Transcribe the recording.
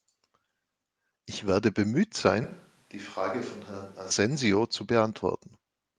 Ich werde bemüht sein, die Frage von Herrn Asensio zu beantworten.